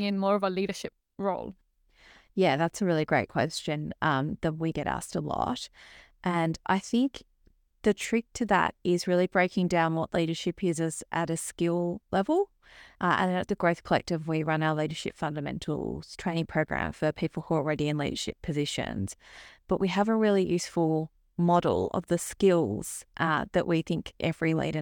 in more of a leadership role? Yeah, that's a really great question um, that we get asked a lot. And I think the trick to that is really breaking down what leadership is as, at a skill level. Uh, and at the Growth Collective, we run our leadership fundamentals training program for people who are already in leadership positions. But we have a really useful model of the skills uh, that we think every leader